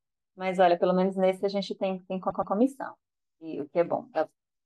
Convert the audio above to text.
Mas olha, pelo menos nesse a gente tem, tem comissão. E o que é bom. Eu